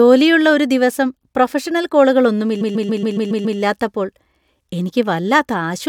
ജോലിയുള്ള ഒരു ദിവസം പ്രൊഫഷണൽ കോളുകളൊന്നും ഇല്ലാത്തപ്പോൾ എനിക്ക് വല്ലാത്ത